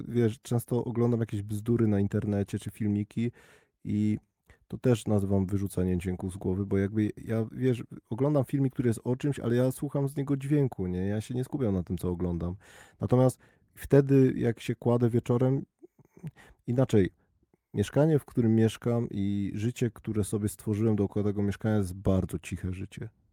wiesz, często oglądam jakieś bzdury na internecie czy filmiki i to też nazywam wyrzucaniem dźwięku z głowy, bo jakby ja, wiesz, oglądam filmik, który jest o czymś, ale ja słucham z niego dźwięku, nie? Ja się nie skupiam na tym, co oglądam. Natomiast wtedy, jak się kładę wieczorem, inaczej, mieszkanie, w którym mieszkam i życie, które sobie stworzyłem dookoła tego mieszkania jest bardzo ciche życie.